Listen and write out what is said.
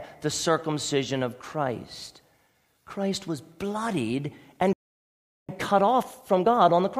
the circumcision of Christ. Christ was bloodied and cut off from God on the